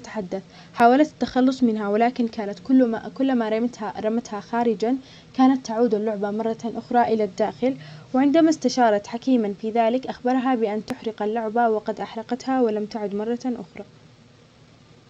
تتحدث حاولت التخلص منها ولكن كانت كلما رمتها رمتها خارجا كانت تعود اللعبة مرة اخرى الى الداخل وعندما استشارت حكيما في ذلك اخبرها بان تحرق اللعبة وقد احرقتها ولم تعد مرة اخرى.